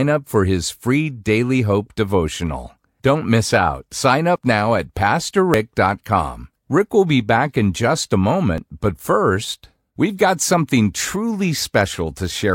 up for his free Daily Hope devotional. Don't miss out. Sign up now at PastorRick.com. Rick will be back in just a moment, but first, we've got something truly special to share